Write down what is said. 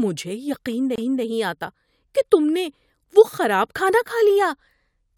مجھے یقین نہیں آتا کہ تم نے وہ خراب کھانا کھا لیا۔